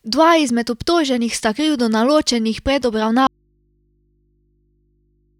Dva izmed obtoženih sta krivdo na ločenih predobravnavnih